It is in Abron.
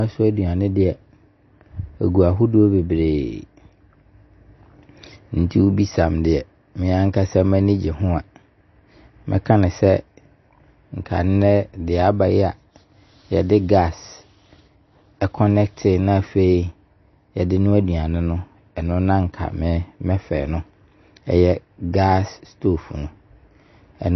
so aduane deɛ ɛgu ahodoɔ bebree. Nti wo bisa me deɛ mankasa m'ani gye ho a, mɛka no sɛ, nka nnɛ deɛ a aba yi a yɛde gas connect, na afei yɛde noa aduane no. Ɛno na anka me mɛfa, ɛyɛ gas stove